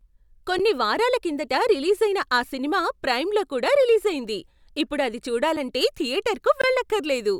కొన్ని వారాల కిందట రిలీజైన ఆ సినిమా ప్రైమ్లో కూడా రిలీజైంది! ఇప్పుడు అది చూడాలంటే థియేటర్కి వెళ్లక్కర్లేదు!